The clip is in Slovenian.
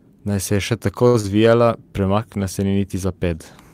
Naj se je še tako zvijala, premaknila se ni niti za ped.